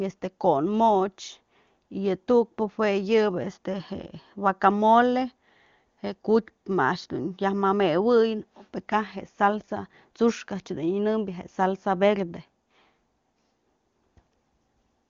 ko'on moch y yë tukpë jue yëbe este je huacamole, ku'utyëpë ma a'ax yaj mëmewëyën o pë kaj je salsa t'suxkë je salsa verde.